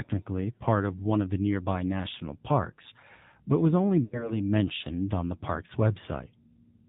technically part of one of the nearby national parks, but was only mentioned on the park's website.